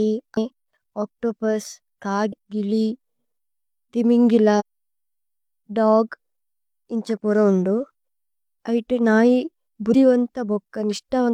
Octopus, കഗേ, ഗിലി। തിമിന്ഗില ദോഗ് ഇന്ഛപുര ഉന്ദു ഐതു നൈ ബുദ്ദിവന്ത। ബോക്ക നിസ്തവന്ത